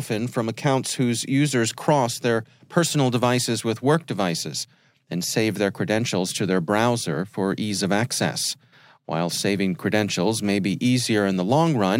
often from accounts whose users cross their personal devices with work devices and save their credentials to their browser for ease of access. While saving credentials may be easier in the long run,